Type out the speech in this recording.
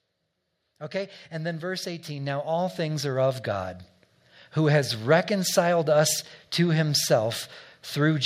Okay? And then verse 18 Now all things are of God, who has reconciled us to himself through